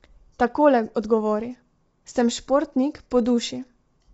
Takole odgovori: 'Sem športnik po duši.